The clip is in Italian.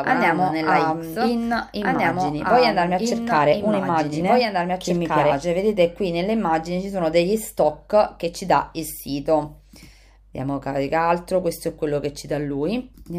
lavorando nella X, andiamo a, mm, in immagini. Voglio andarmi a cercare un'immagine che mi piace. Vedete qui nelle immagini ci sono degli stock che ci dà il sito. Vediamo carica altro, questo è quello che ci dà lui. Andiamo